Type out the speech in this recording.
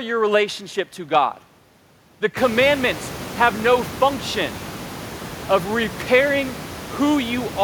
your relationship to God. The commandments have no function of repairing who you